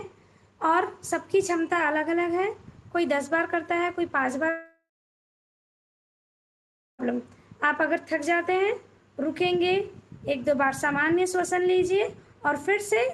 और सबकी क्षमता अलग अलग है कोई दस बार करता है कोई पाँच बार प्रॉब्लम आप अगर थक जाते हैं रुकेंगे एक दो बार सामान्य श्वसन लीजिए और फिर से